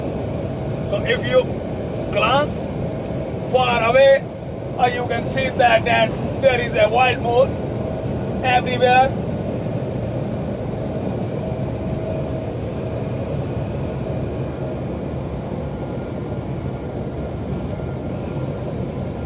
if you glance far away, uh, you can see that, that there is a wild boar everywhere